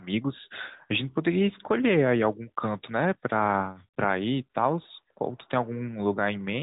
amigos. A gente poderia escolher aí algum canto, né, pra, pra ir e tal. Qual, tu tem algum lugar em